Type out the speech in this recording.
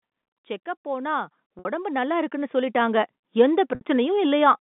Check up போனா உடம்பு நல்லா இருக்குன்னு சொல்லிட்டாங்க எந்த பிரச்சினையும் இல்லையாம்.